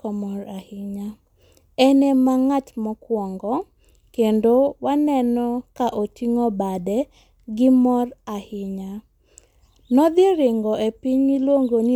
ka omor ahinya. En ema ng'at mokwongo, kendo waneno ka oting'o bade gi mor ahinya. Nodhi ringo e piny ma iluongo ni